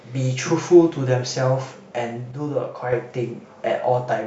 be truthful to themselves and do the correct thing at all time